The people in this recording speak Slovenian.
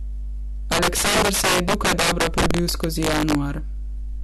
Aleksander se je dokaj dobro prebil skozi januar.